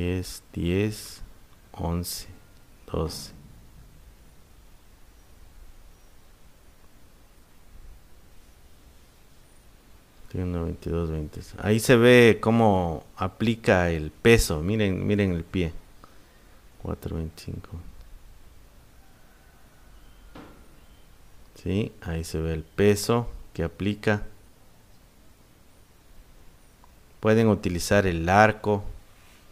10, 10, 11, 12. Tiene 22, 20. Ahí se ve cómo aplica el peso. Miren, miren el pie. 4, 25. ¿Sí? Ahí se ve el peso que aplica. Pueden utilizar el arco.